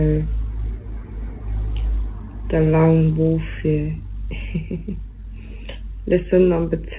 The lone wolf, yeah. lesson number